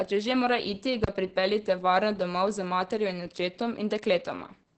A če že mora iti, ga pripeljite varno domov z materjo in očetom in dekletoma.